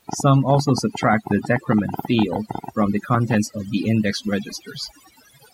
Some also subtract the "decrement" field from the contents of the index registers.